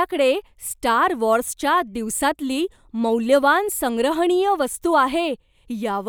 तुमच्याकडे स्टार वॉर्सच्या दिवसांतली मौल्यवान संग्रहणीय वस्तू आहे यावर